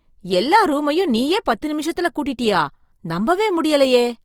எல்லா ரூமையும் நீயே பத்து நிமிஷத்துல கூட்டிட்டயா? நம்பவே முடியலையே.